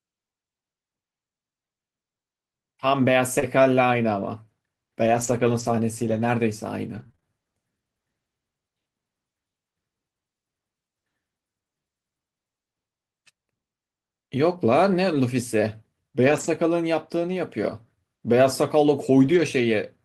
Tam Beyaz Sakal'la aynı ama. Beyaz Sakal'ın sahnesiyle neredeyse aynı. Yok la ne Luffy'si? Beyaz Sakal'ın yaptığını yapıyor. Beyaz Sakal'la koydu ya şeyi